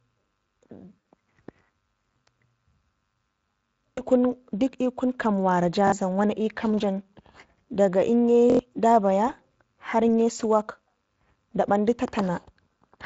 i'kun dik l'kun kam wara ja dlam wana l'kam jan daga lnye dabaya har lnye suwak dabandi tattana